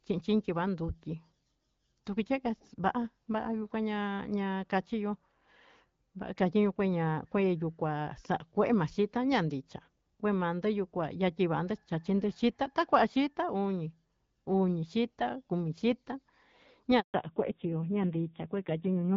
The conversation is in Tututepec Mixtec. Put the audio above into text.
Chi'i chintyiva ndutyi ta tyieka va'a va'a yukua ña kachiyo katyiñu kueña kue yukua sa'an kue'e ma xita ñand+cha kue mand+ yukua ya tyivand+ chachind+ xita ta kua'an xita uñi xita kumi xita ñasa'an kue'e chio ñandicha kue katyiñu nu